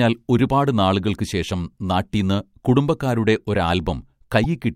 ഒരുപാടു നാളുകൾക്ക് ശേഷം നാട്ടീന്ന് കുടുംബക്കാരുടെ ഒരാൽബം കയ്യീക്കിട്ടിയ